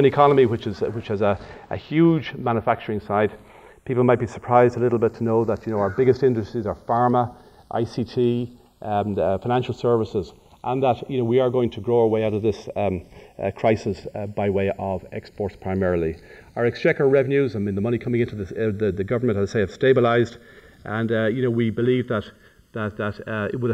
an economy which, is, which has a, a huge manufacturing side. People might be surprised a little bit to know that you know, our biggest industries are pharma, ICT, and uh, financial services and that you know, we are going to grow our way out of this um, uh, crisis uh, by way of exports primarily. Our exchequer revenues, I mean, the money coming into this, uh, the, the government, as I say, have stabilized, and uh, you know, we believe that, that, that uh, with a